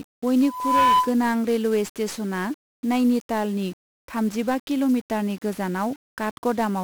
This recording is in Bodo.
बयनिखुरै गोनां रेलवे स्टेशना नाइनीतालनि थामजिबा किल'मिटारनि गोजानाव काठगदामाव